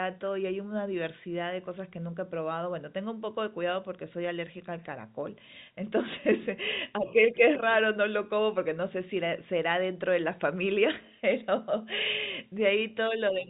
barato y hay una diversidad de cosas que nunca he probado. Bueno, tengo un poco de cuidado porque soy alérgica al caracol. Entonces, aquel que es raro no lo como porque no sé si era- será dentro de la familia, pero. De ahí todo lo